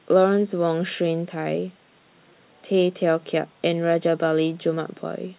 Lawrence Wong Shyun Tsai Tay Teow Kiat and Rajabali Jumabhoy